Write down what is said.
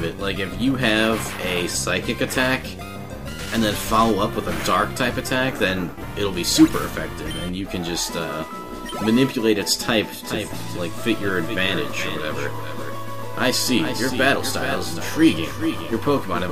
it. Like, if you have a psychic attack, and then follow up with a dark type attack, then it'll be super effective, and you can just uh, manipulate its type to like fit your advantage or whatever. I see. Your battle style is intriguing. Your Pokemon have